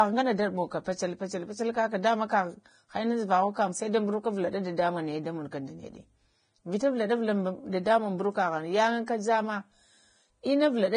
ŋgənə də mogokə pəcəl-pəcəl kəkə də məkəm hə inuŋ duzəvo kkəm sai dai ŋburokwo vulaɗa dədə muŋa nəyə də monuka də ŋədə vita vala ɗəvulə dədəmuŋm ŋburokəhə yə ŋga kə jəmə innə vulaɗa